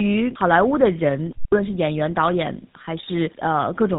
于好莱坞的人，论是演员、导演，还是呃各种